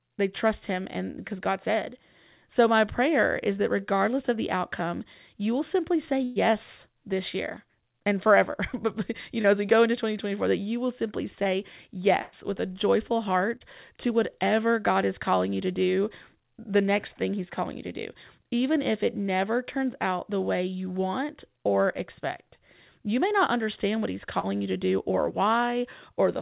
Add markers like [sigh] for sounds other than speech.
they trust Him and because God said. So, my prayer is that regardless of the outcome, you will simply say yes this year and forever. [laughs] But, you know, as we go into 2024, that you will simply say yes with a joyful heart to whatever God is calling you to do, the next thing He's calling you to do, even if it never turns out the way you want or expect. You may not understand what he's calling you to do or why or the